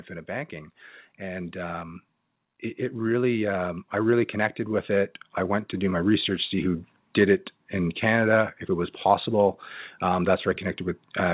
infinite banking. And, um, it, it, really, um, I really connected with it. I went to do my research, see who did it in Canada, if it was possible. Um, that's where I connected with uh,